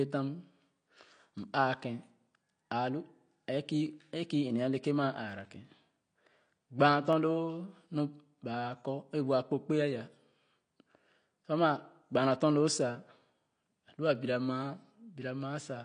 tam m ããkèn aalu ɛɛ kii é kii inii a leké maa ãã ken gbaa tɔn loo nu ba a kɔ é bu a kpo kpé aya sor maa gbaa na tɔn loo sa alua bira mea m bira maa sa